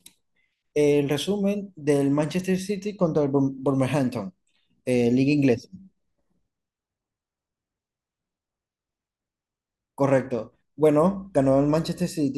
el resumen del Manchester City contra el Bur- Wolverhampton, eh, Liga Inglesa. Correcto. Bueno, ganó el Manchester City